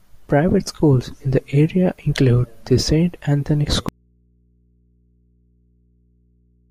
Private schools in the area include The Saint Anthony School,